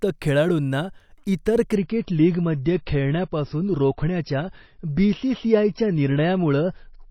खेळाडूंना इतर क्रिकेट लीगमध्ये खेळण्यापासून रोखण्याच्या बी.सी.सी.आय.च्या निर्णयामुळं